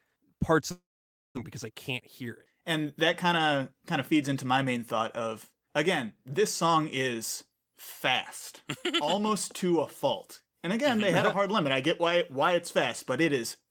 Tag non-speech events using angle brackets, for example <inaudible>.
parts because I can't hear it. And that kind of kind of feeds into my main thought of again, this song is fast, <laughs> almost to a fault. And again, they had a hard limit. I get why why it's fast, but it is